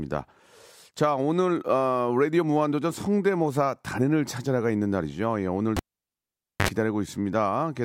자 오늘 어, 라디오 무한도전 성대모사 단연을 찾아라가 있는 날이죠. 예, 오늘도 기다리고 있습니다.